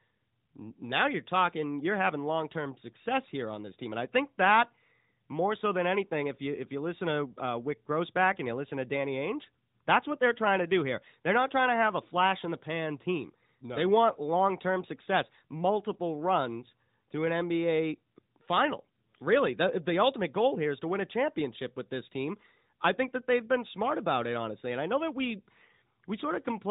now you're talking you're having long-term success here on this team and i think that more so than anything if you if you listen to uh, Wyc Grousbeck and you listen to danny ainge that's what they're trying to do here they're not trying to have a flash in the pan team no. they want long-term success multiple runs to an nba final Really, the, the ultimate goal here is to win a championship with this team. I think that they've been smart about it, honestly. And I know that we we sort of complained